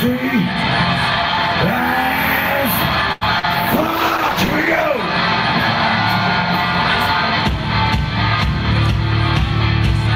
Ah!